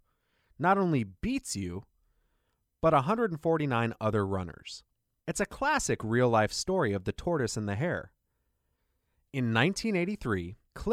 not only beats you, but 149 other runners. It's a classic real life story of the tortoise and the hare. In 1983, Cliff